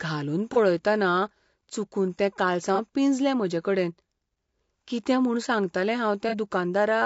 घालून पळयतना चुकून तें कालसांव पिंजलें म्हजेकडेन. कितें म्हूण सांगतलें हांव त्या दुकानदाराक?